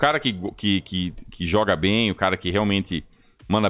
cara que, que, que, que joga bem, o cara que realmente manda